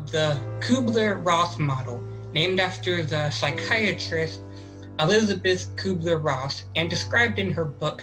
the Kubler Ross model named after the psychiatrist Elisabeth Kubler Ross and described in her book